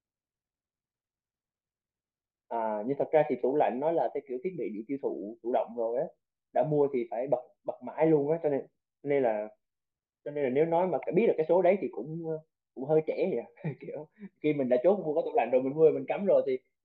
À, nhưng thật ra thì tủ lạnh nó là cái kiểu thiết bị điện tiêu thụ chủ động rồi á đã mua thì phải bật bật mãi luôn á cho nên nên là cho nên là nếu nói mà biết được cái số đấy thì cũng cũng hơi trễ vậy à. kiểu khi mình đã chốt mua cái tủ lạnh rồi mình mua mình cắm rồi thì